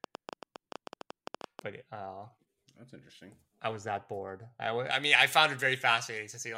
But uh, that's interesting. I was that bored. I, w- I mean, I found it very fascinating to see,